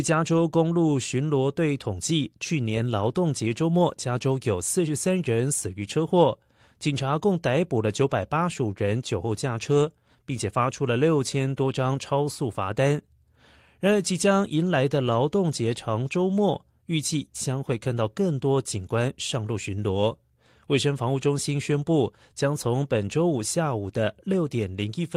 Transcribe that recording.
加州公路巡逻队统计，去年劳动节周末，加州有四十三人死于车祸。警察共逮捕了九百八十五人酒后驾车，并且发出了六千多张超速罚单。然而，即将迎来的劳动节长周末，预计将会看到更多警官上路巡逻。卫生防护中心宣布，将从本周五下午的六点零一分